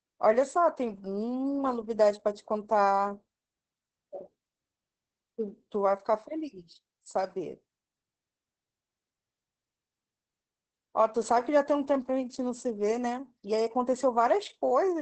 Olha só, tem uma novidade para te contar. Tu, tu vai ficar feliz, de saber. Ó, tu sabe que já tem um tempo que a gente não se vê, né? E aí aconteceu várias coisas,